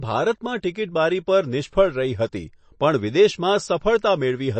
ભારતમાં ટિકીટ બારી પર નિષ્ફળ રહી હતી પણ વિદેશમાં સફળતા મેળવી